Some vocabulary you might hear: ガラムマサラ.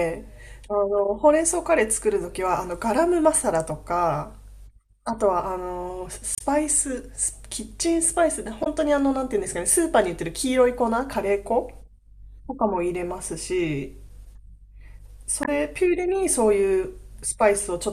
で、あの、ほうれん草カレー作るときは、あの、ガラムマサラとか、あとは、あの、スパイス、スキッチンスパイスで、本当にあの、なんていうんですかね、スーパーに売ってる黄色い粉、カレー粉とかも入れますし、それ、ピューレにそういうスパイスをちょ